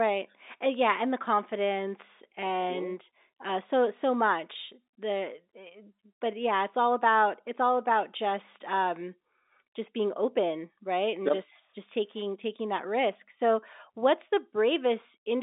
Right. And yeah, and the confidence and uh, so so much. The eh, but yeah, it's all about it's all about just um just being open, right? And yep. just just taking taking that risk. So, what's the bravest